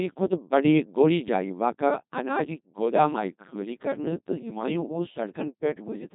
كھو٘تہٕ بٕڈِ گوری جایہِ واقع اناجٗكہِ گٗدام آیہ خٲلی كرنہٕ ،تہٕ ہٗمایوُں آو سڈكن پیٹھ وہرِتھ